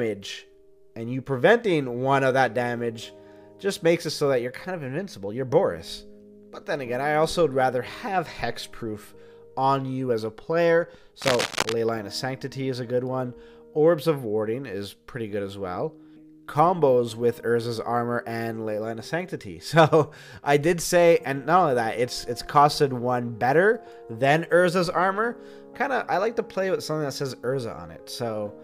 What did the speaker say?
damage and you preventing one of that damage just makes it so that you're kind of invincible. You're Boris. But then again, I also would rather have hexproof on you as a player. So Leyline of Sanctity is a good one Orbs of Warding is pretty good as well. Combos with Urza's Armor and Leyline of Sanctity. So I did say, and not only that, it's it's costed one better than Urza's Armor. Kind of, I like to play with something that says Urza on it. So